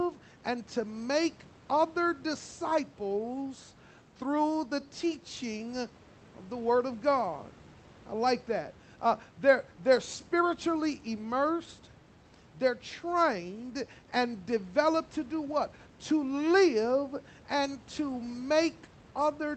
and to make other disciples through the teaching of the Word of God. I like that. Uh, they're, they're spiritually immersed they're trained and developed to do what? To live and to make other